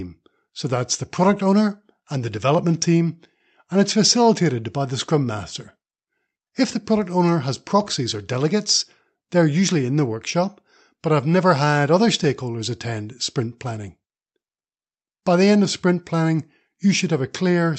so that's the product owner and the development team, and it's facilitated by the Scrum Master. If the product owner has proxies or delegates, they're usually in the workshop, but I've never had other stakeholders attend sprint planning. By the end of sprint planning, you should have a clear